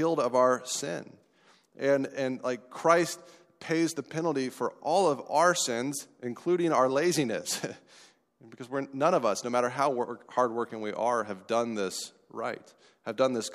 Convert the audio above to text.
healed of our sin. And, and like Christ pays the penalty for all of our sins, including our laziness. Because we're, none of us, no matter how work, hardworking we are, have done this right, have done this